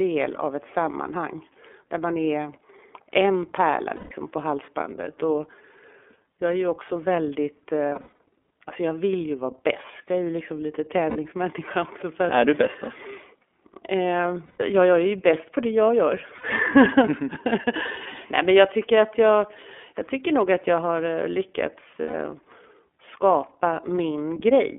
del av ett sammanhang, där man är en pärla liksom, på halsbandet. Och jag är ju också väldigt... Eh, alltså jag vill ju vara bäst. Jag är ju liksom lite tävlingsmänniska också. Så att, är du bäst då? Eh, ja, jag är ju bäst på det jag gör. Nej, men jag tycker att jag... Jag tycker nog att jag har eh, lyckats eh, skapa min grej,